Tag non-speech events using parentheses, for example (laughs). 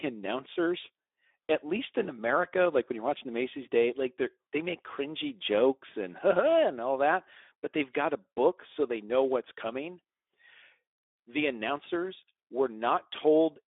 announcers, at least in America, like when you're watching the Macy's Day, like they they make cringy jokes and (laughs) and all that, but they've got a book so they know what's coming. The announcers were not told